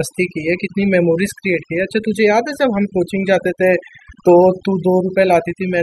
मस्ती की है कितनी मेमोरीज क्रिएट की है अच्छा तुझे याद है जब हम कोचिंग जाते थे तो तू दो रुपए लाती थी मैं